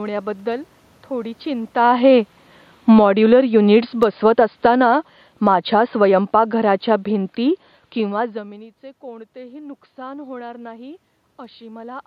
बसवण्याबद्दल थोडी चिंता आहे. मॉड्युलर युनिट्स बसवत असताना माझ्या स्वयंपाकघराच्या भिंती किंवा जमिनीचे कोणतेही नुकसान होणार नाही अशी मला